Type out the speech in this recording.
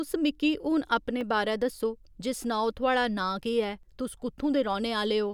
तुस मिक्की हुन अपने बारै दस्सो जे सनाओ थुआढ़ा नांऽ केह् ऐ तुस कुत्थूं दे रौह्‌ने आह्‌ले ओ